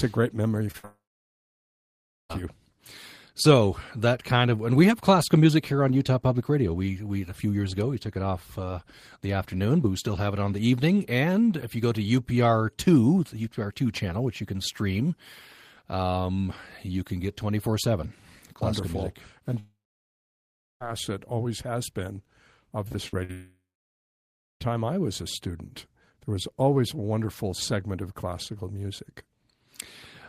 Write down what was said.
a great memory for yeah. you. So that kind of, and we have classical music here on Utah Public Radio. We, we a few years ago we took it off uh, the afternoon, but we still have it on the evening. And if you go to UPR two, the UPR two channel, which you can stream, um, you can get twenty four seven classical Wonderful. music. And facet, always has been, of this radio time I was a student. There was always a wonderful segment of classical music.